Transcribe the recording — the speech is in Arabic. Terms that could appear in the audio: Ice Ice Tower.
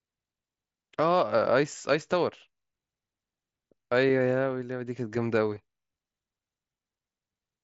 اه ايس ايس تاور ايوه يا لهوي اللعبه دي كانت جامده قوي